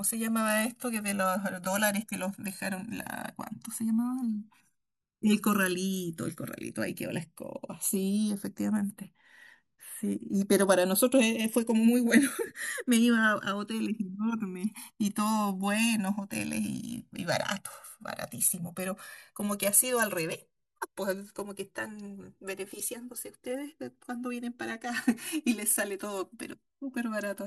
se llamaba esto? Que de los dólares que los dejaron, la, ¿cuánto se llamaba? El, el corralito, el corralito, ahí quedó la escoba. Sí, efectivamente. Sí, y, pero para nosotros eh, fue como muy bueno. Me iba a, a hoteles enormes y todos buenos hoteles y, y baratos, baratísimo, pero como que ha sido al revés. Pues como que están beneficiándose ustedes de cuando vienen para acá y les sale todo, pero súper barato.